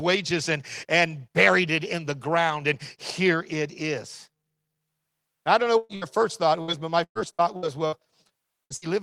wages and, and buried it in the ground. And here it is. I don't know what your first thought was, but my first thought was, well, was he living